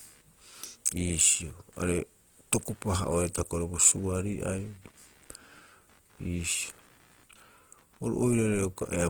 iisio, are itokopa- haa'oeaa hitaka oo'ore bo suri'ai iisio. Oru oira